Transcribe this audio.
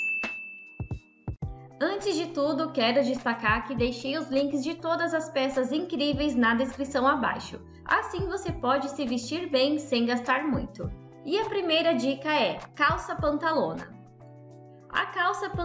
Antes de tudo, quero destacar que deixei os links de todas as peças incríveis na descrição abaixo. Assim você pode se vestir bem sem gastar muito. E a primeira dica é calça pantalona. A calça